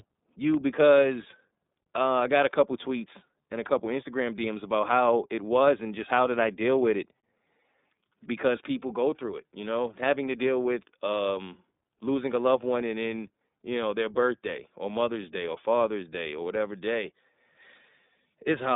you because uh, I got a couple tweets and a couple Instagram DMs about how it was and just how did I deal with it because people go through it, you know, having to deal with um, losing a loved one and then, you know, their birthday or Mother's Day or Father's Day or whatever day. It's